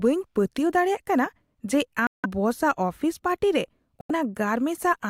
ᱵᱟᱹᱧ ᱯᱟᱹᱛᱭᱟᱹᱣ ᱫᱟᱲᱮᱭᱟᱜ ᱠᱟᱱᱟ ᱡᱮ ᱟᱢ ᱵᱚᱥᱟᱜ ᱟᱯᱷᱤᱥ ᱯᱟᱨᱴᱤᱨᱮ ᱚᱱᱟ ᱜᱟᱨᱢᱮᱥᱟ